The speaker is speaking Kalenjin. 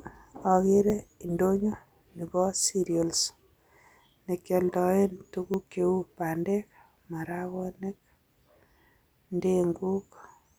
akere ndonyo nebo cereals nekyoldoen tukuk cheu marakwek, ndenguk